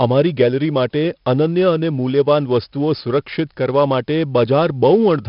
અમારી ગેલેરી માટે અનન્ય અને મૂલ્યવાન વસ્તુઓ સુરક્ષિત કરવા માટે બજાર બહું